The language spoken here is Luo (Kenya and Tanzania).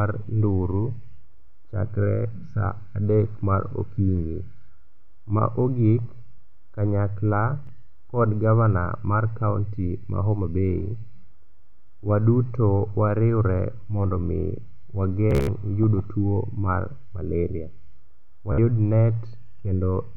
Nduru chakre sa adek mar okinyi. Ma ogik, kanyakla kod gavana mar kaonti ma Homabay waduto wariwre mondo omi wageng' yudo tuo mar maleria, wayud net kendo